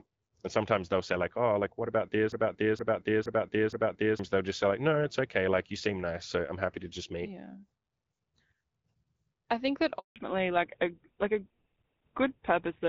And sometimes they'll say like, "Oh, like what about this they'll just say like, "No, it's okay. Like you seem nice, so I'm happy to just meet." Yeah. I think that ultimately, like a like a good purpose